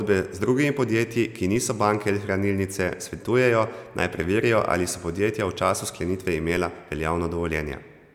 z drugimi podjetji, ki niso banke ali hranilnice, svetujejo, naj preverijo, ali so podjetja v času sklenitve imela veljavno dovoljenje.